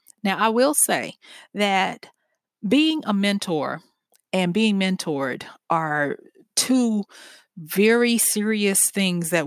Now, I will say that being a mentor and being mentored are two very serious things that